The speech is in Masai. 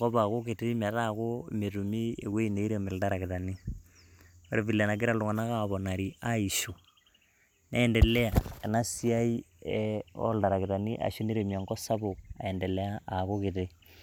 enkop aaku kiti metaaku metumi ewueji neirem iltarakitani, ore vile negira iltung'anak aponari aiisho. ne endelea enasiai ooitarakitani aaku neiremi enkop sapuk aa endelea aaku kiti.